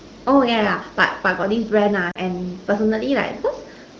oh yeah yeah yeah but for this brand nah and personally like cause